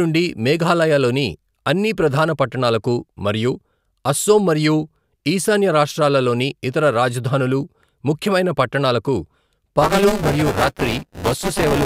నుండి మేఘాలయలోని అన్ని ప్రధాన పట్టణాలకు మరియు అసోం మరియు ఈశాన్య రాష్ట్రాలలోని ఇతర రాజధానులు, ముఖ్యమైన పట్టణాలకు పగలు మరియు రాత్రి బస్సు సేవలు